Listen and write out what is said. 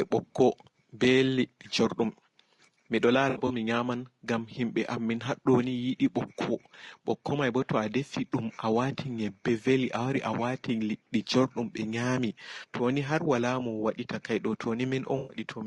ɓokko be liɗɗi jorɗi miɗo laara bo mi nyaman ngam himɓe amin haɗo yiɗi ɓokko ɓokko maibo to'a defi ɗum awati nyeɓɓe veli a wari a wati liɗɗi jorɗum be nyami toni har wala mo waɗi takai ɗo toni min on waɗi to